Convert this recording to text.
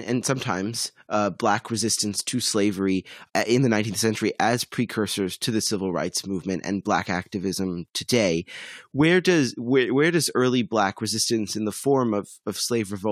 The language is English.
and sometimes uh, black resistance to slavery uh, in the 19th century as precursors to the civil rights movement and black activism today. Where does where, where does early black resistance in the form of, of slave